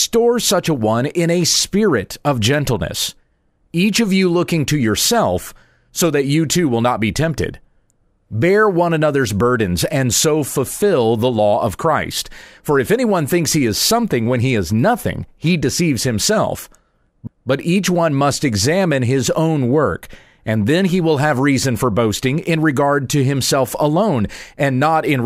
restore such a one in a spirit of gentleness, each of you looking to yourself, so that you too will not be tempted. Bear one another's burdens, and so fulfill the law of Christ. For if anyone thinks he is something when he is nothing, he deceives himself. But each one must examine his own work and then he will have reason for boasting in regard to himself alone, and not in